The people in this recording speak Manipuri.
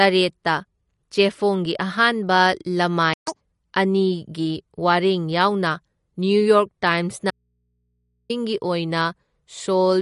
ꯇꯔꯦꯠꯇ ꯆꯦꯐꯣꯡꯒꯤ ꯑꯍꯥꯟꯕ ꯂꯩꯃꯥꯏ ꯑꯅꯤꯒꯤ ꯋꯥꯔꯦꯡ ꯌꯥꯎꯅ ꯅ꯭ꯌꯨꯌꯣꯔꯛ ꯇꯥꯏꯝꯁꯅ ꯈꯨꯗꯤꯡꯒꯤ ꯑꯣꯏꯅ ꯁꯣꯜꯠ